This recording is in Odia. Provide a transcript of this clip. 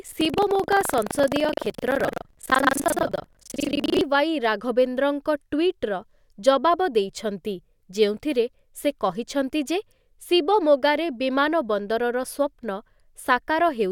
ଶିବମୋଗା ସଂସଦୀୟ କ୍ଷେତ୍ରର ସାଂସଦ ଶ୍ରୀ ବି ୱାଇ ରାଘବେନ୍ଦ୍ରଙ୍କ ଟୁଇଟ୍ ର ଜବାବ ଦେଇଛନ୍ତି ଯେଉଁଥିରେ ସେ କହିଛନ୍ତି ଯେ ଶିବମୋଗାରେ ବିମାନବନ୍ଦରର ସ୍ୱପ୍ନ ସାକାର ହେଉଛି